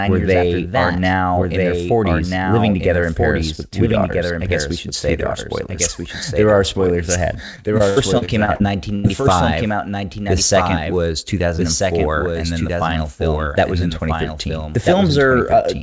nine years after that, where they are now in their 40s living together in Paris with two daughters. I guess we should say there are spoilers. there are spoilers ahead. The first film came out in 1995 the second was 2004, and then the final film that was in 2013. The films are uh,